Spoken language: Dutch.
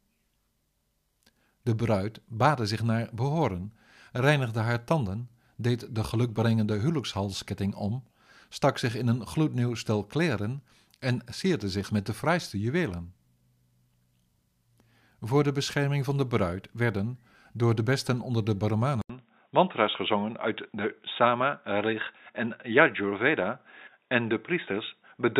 De bruid baadde zich naar behoren, reinigde haar tanden, deed de gelukbrengende huwelijkshalsketting om, stak zich in een gloednieuw stel kleren en sierde zich met de fraaiste juwelen voor de bescherming van de bruid werden door de besten onder de Brahmanen mantra's gezongen uit de Sama, Rig en Yajurveda en de priesters,